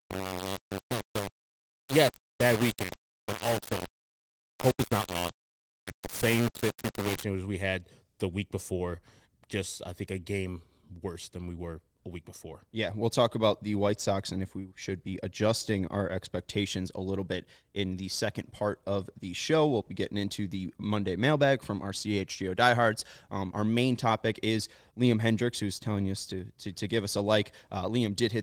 and uh, lost themselves. So yes, bad weekend, but also hope is not lost. It's the same situation as we had the week before just I think a game worse than we were a week before. Yeah, we'll talk about the White Sox and if we should be adjusting our expectations a little bit in the second part of the show. We'll be getting into the Monday mailbag from our CHGO diehards. Um, our main topic is Liam Hendriks, who's telling us to, to, to give us a like. Uh, Liam did hit